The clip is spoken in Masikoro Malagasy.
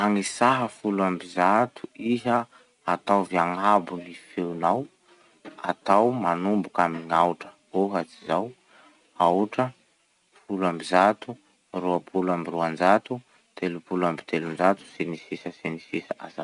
Magnisaha folo amby zato iha, ataovo agnabo gny feonao, atao manomboky amy gn'aotra. Ohatsy zao: aotra, folo amby zao, roapolo amby roanjato, telopolo amby telonjato, sy ny sisa sy ny sisa